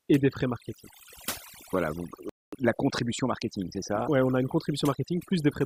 et des frais marketing voilà, vous, la contribution marketing, c'est ça Ouais, on a une contribution marketing plus des frais